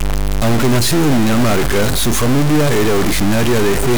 Aunque nacido en Dinamarca, su familia era originaria de